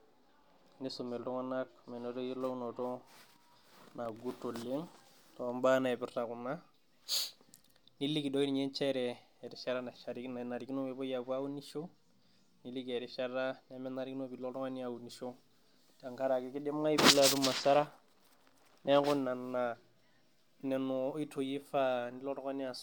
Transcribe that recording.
nisum oltungani metayiolo eyiolounoto, nagit oleng too mbaa naipirta Kuna, niliki doi ninye nchere erishata naishaakino pee epuoi aapuo aunisho, niliki erishata, nemenarikino pee ilo oltungani aunisho, tenkaraki kidimayu pee ilo atum asara neeku nena oitoi ifaa nilo oltungani